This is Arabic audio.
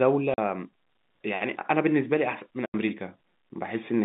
دولة يعني انا بالنسبة لي احسن من امريكا بحس ان